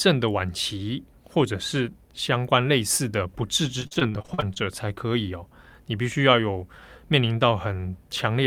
症的晚期或者是相关类似的不治之症的患者才可以哦。你必须要有面临到很强烈